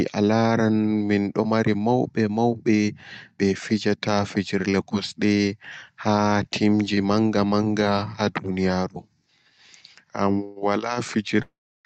warta toh nonno ɓe fijirta ɓe puccu bo himbe wa an dou puccu man on puccu man ɗo samna toh mo arti wartipat ko mo arti yahi pat heɓan caahu manga ɓedo heba kebe sosai hado keɓe